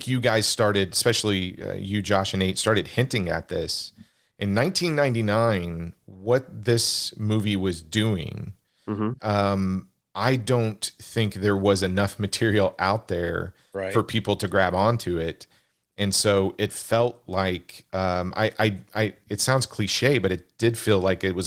you guys started, especially uh, you, Josh and Nate, started hinting at this in 1999. What this movie was doing, mm-hmm. um, I don't think there was enough material out there right. for people to grab onto it and so it felt like um, I, I, I, it sounds cliche, but it did feel like it was